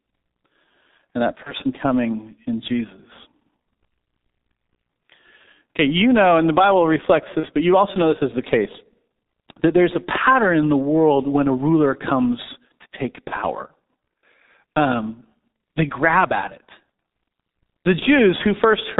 and that person coming in Jesus. Okay, you know, and the Bible reflects this, but you also know this is the case that there's a pattern in the world when a ruler comes to take power. Um, they grab at it. The Jews who first